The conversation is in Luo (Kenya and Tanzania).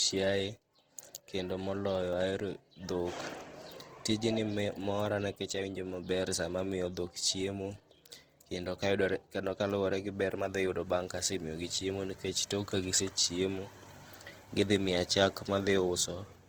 chiaye, kendo moloyo ahero dhok. Tijni mora nikech awinjo maber sama amiyo dhok chiemo. Kendo kayudore kendo kaluwore gi ber madhi yudo bang' kasemiyogi chiemo nikech tok kagisechiemo, gidhi miya chak madhi uso.